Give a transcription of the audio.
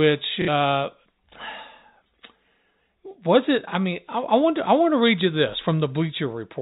which uh, was it? I mean, I, I want to I want to read you this from the Bleacher Report.